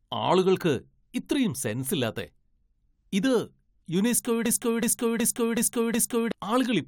ആളുകൾക്ക് ഇത്രയും സെൻസ് ഇല്ലാത്തെ ? ഇത് യുനെസ്കോയുടെ ആളുകൾ